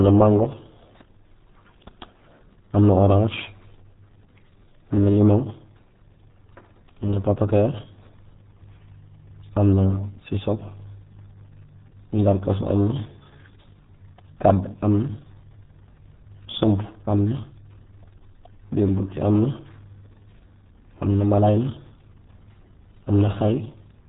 na maango, am na oraas, am na limoŋ, am na pàppakaaya, am na siso, ndarkaso am na, kàdd am na, sump am na, déem bukki, am na malaayna, am na xay,